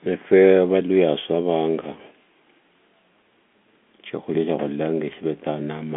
Ephe valuhya kose vawanga, shiakhulia shiekholanga shivethanga nanani